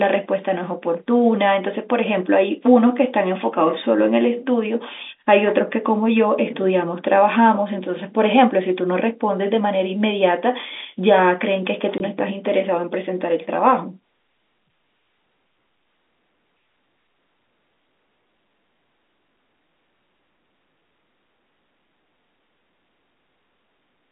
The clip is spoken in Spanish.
respuesta no es oportuna. Entonces, por ejemplo, hay unos que están enfocados solo en el estudio, hay otros que como yo estudiamos, trabajamos. Entonces, por ejemplo, si tú no respondes de manera inmediata, ya creen que es que tú no estás interesado en presentar el trabajo.